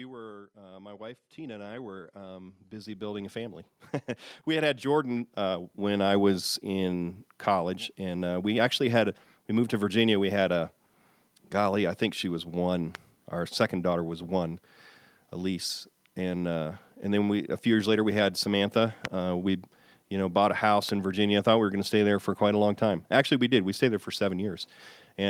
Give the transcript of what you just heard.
were uh, my wife Tina and I were um, busy building a family. we had had Jordan uh, when I was in college, and uh, we actually had we moved to Virginia. We had a golly, I think she was one. Our second daughter was one, Elise, and uh, and then we a few years later we had Samantha. Uh, we you know bought a house in Virginia. I thought we were going to stay there for quite a long time. Actually, we did. We stayed there for seven years and